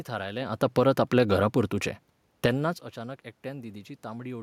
थारायलें आता परत आपल्या घरा परतुचें, तेन्नाच अचानक एकट्यान दिदीची तांबडी